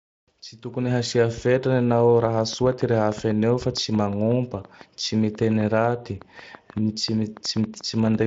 Tsy tokony hasia fetrane nao raha soa ty rehafineo fa tsy magnompa. Tsy miteny raty. M tsy-ma-tsy-ma tsy manday